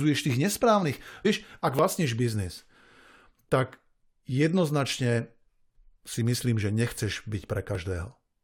tých nesprávnych. Vieš, ak vlastníš biznis, tak jednoznačne si myslím, že nechceš byť pre každého.